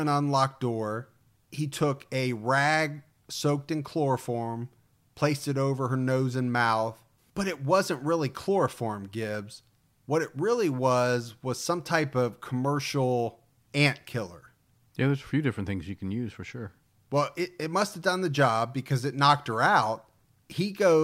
an unlocked door. He took a rag soaked in chloroform, placed it over her nose and mouth, but it wasn't really chloroform, Gibbs. What it really was was some type of commercial ant killer. Yeah, there's a few different things you can use for sure. Well, it, it must have done the job because it knocked her out. He